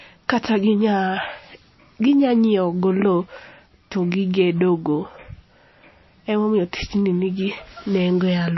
kata ginya nyiewogo lowo to gigedogo. Emomiyo tijni nigi nengo e